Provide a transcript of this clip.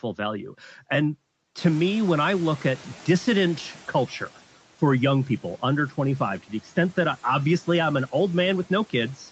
value. And to me, when I look at dissident culture for young people under 25, to the extent that I, obviously I'm an old man with no kids,